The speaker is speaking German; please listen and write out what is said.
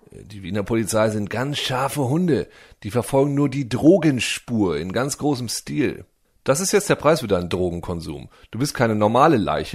Die Wiener Polizei sind ganz scharfe Hunde. Die verfolgen nur die Drogenspur in ganz großem Stil. Das ist jetzt der Preis für deinen Drogenkonsum. Du bist keine normale Leiche,